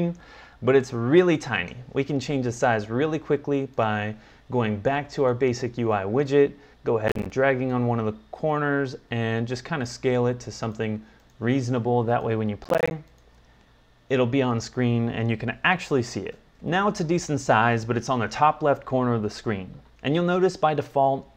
but it's really tiny. We can change the size really quickly by going back to our basic UI widget, go ahead and dragging on one of the corners and just kind of scale it to something reasonable. That way when you play, it'll be on screen and you can actually see it. Now it's a decent size, but it's on the top left corner of the screen. And you'll notice by default,